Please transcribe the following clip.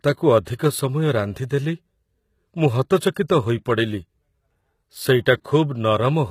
ପାସ୍ତାକୁ ଅଧିକ ସମୟ ରାନ୍ଧିଦେଲି, ମୁଁ ହତଚକିତ ହୋଇପଡ଼ିଲି, ସେଇଟା ଖୁବ୍ ନରମ